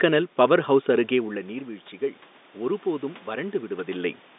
Power house அருகே உள்ள நீர்வீழ்ச்சிகள் ஒருபோதும் வறண்டு விடுவதில்லை.